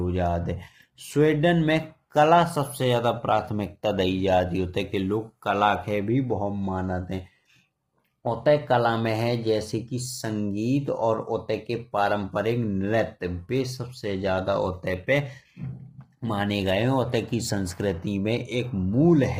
जात है। स्वीडन में कला के सबसे ज्यादा प्राथमिकता दी जात ही। उत्ते के लोग कला केन भी बहुत मानत हैं उत्ते कला में हैं। जैसे संगीत और परंपरिक नृत्य सबसे ज्यादा माने गए हैं। और उत्ते की संस्कृति में एक मूल